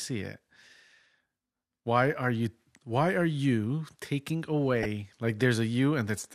see it why are you why are you taking away like there's a you and that's